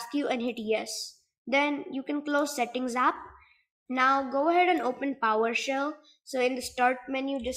you and hit yes then you can close settings app now go ahead and open PowerShell so in the start menu just